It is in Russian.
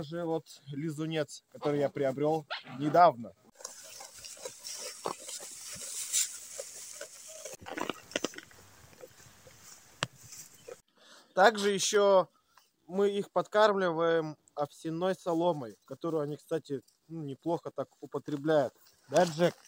же, вот лизунец, который я приобрел недавно. Также еще мы их подкармливаем овсяной соломой, которую они, кстати, ну, неплохо так употребляют. Да, Джек?